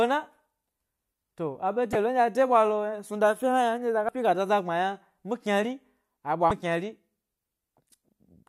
pena to aɓe deyilo nɗye a de ɓwa lo snuda fye hna yna nɗye zaga pyi ga da zna gbma yna, mi kynari, aɓwa mi kynari